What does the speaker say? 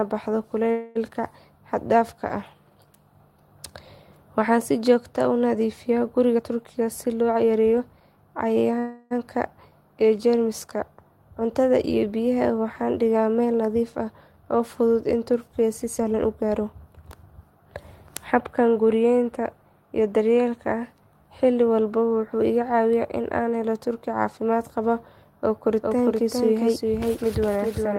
baxdo kuleylka xad dhaafka ah. Waxaan si joogto ah u nadiifiyaa guriga turkiga si loo yareeyo cayayaanka iyo jeermiska. Cuntada iyo biyaha waxaan dhigaa meel nadiif ah oo u fudud in turkigu si sahlan u gaaro. Habkan guriyenta iyo daryeelka xilli walba wuxuu iga caawiyay in aan helo turki caafimaad qaba oo koritaankiisu yahay mid wanaagsan.